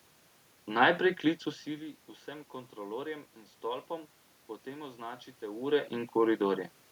Najprej klic v sili vsem kontrolorjem in stolpom, potem označite ure in koridorje.